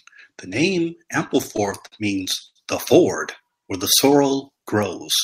The name Ampleforth means the ford where the sorrel grows.